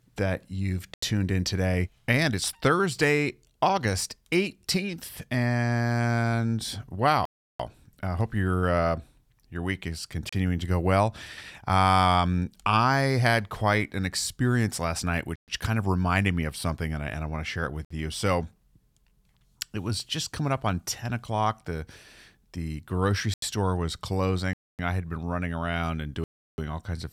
that you've tuned in today. And it's Thursday, August 18th. And wow, I hope your uh, your week is continuing to go well. Um, I had quite an experience last night, which kind of reminded me of something, and I, and I want to share it with you. So it was just coming up on 10 o'clock. The the grocery store was closing. I had been running around and doing all kinds of